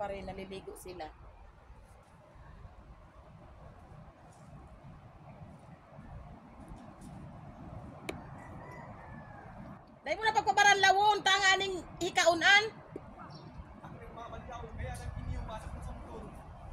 rin, naliligo sila. Dahil mo na pagpabaran lawon, tanga tanganing hikaunan.